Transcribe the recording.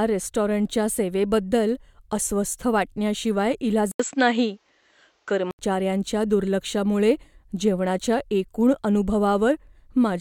रेस्टॉरंटच्या सेवेबद्दल अस्वस्थ वाटण्याशिवाय इलाजच नाही, कर्मचाऱ्यांच्या दुर्लक्षामुळे जेवणाच्या एकूण अनुभवावर